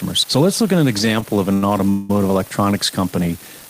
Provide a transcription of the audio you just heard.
So, let's look at an example of an automotive electronics company